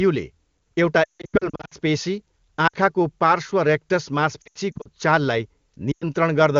एउटा एकल मांसपेसी, आँखाको पार्श्व रेक्टस मांसपेसीको चाललाई नियन्त्रण